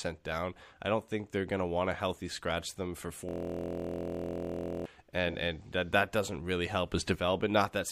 sent down. I don't think they're going to want to healthy scratch them for 41 And, and that, that doesn't really help his development. Not that